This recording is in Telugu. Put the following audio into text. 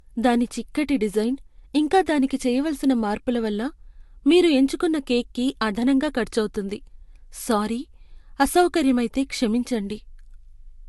దాని చిక్కటి డిజైన్, ఇంకా దానికి చేయవలసిన మార్పుల వల్ల మీరు ఎంచుకున్నకేక్కి అదనంగా ఖర్చు అవుతుంది, సారీ. అసౌకర్యమైతే క్షమించండి.